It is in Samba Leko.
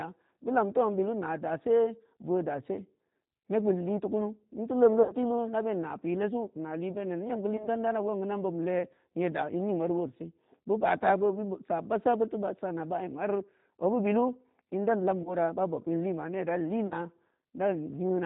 beu lam teu ong bilu naah dase vooh dase neburi litpu kunu in teu le’am leen tigeulu ida ben naah pi leesu naah li bere in em keu idaran wo’on geu idan bobm leeh nyedda in ning ma re won se beu bata geu beu sa baahsa beuteu baah sana bae m har obeu bilu indan lambe woraba bob in lina ne dan lina dan leena